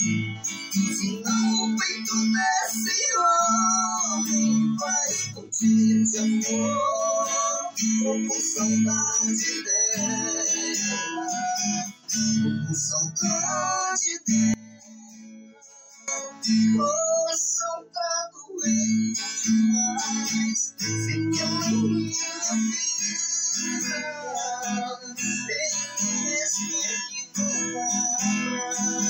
como saudade dela, como saudade dela. Coração tá doente demais, sem eu nem minha vida.